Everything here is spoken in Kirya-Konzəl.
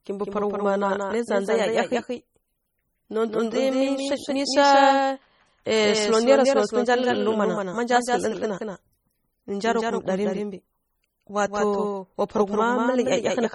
kimɓǝ pa rǝ nǝ za nja iyayaghǝ notǝ ndǝ mǝ swa naira slontsukǝ ta nja lirǝ lǝrǝ luma na nja lǝrǝtǝghǝ naira ɗari wato wa pa ri ghum mǝl ˈyayaghǝ nǝ